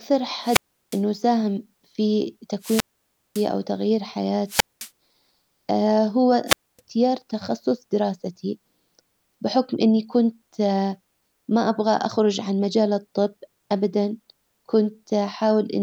اكثر حدث إنه ساهم في تكوين أو تغيير حياتي هو اختيار تخصص دراستي بحكم اني كنت ما ابغى اخرج عن مجال الطب ابدا كنت احاول